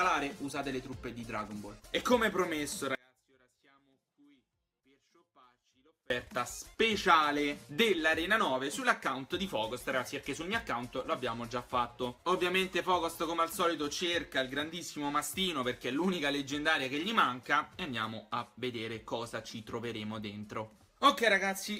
scalare? Usate le truppe di Dragon Ball E come promesso l'offerta speciale dell'Arena 9 sull'account di Focost, ragazzi, perché sul mio account l'abbiamo già fatto. Ovviamente Focost, come al solito, cerca il grandissimo mastino perché è l'unica leggendaria che gli manca e andiamo a vedere cosa ci troveremo dentro. Ok ragazzi,